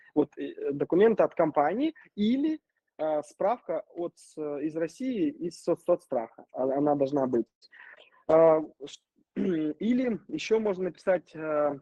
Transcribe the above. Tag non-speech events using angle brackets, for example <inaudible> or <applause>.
вот э, документы от компании или э, справка от, из России из соцстраха, а, она должна быть. А, <clears throat> или еще можно написать э,